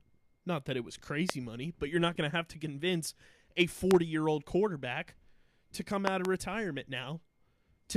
Not that it was crazy money, but you're not going to have to convince a 40 year old quarterback to come out of retirement now to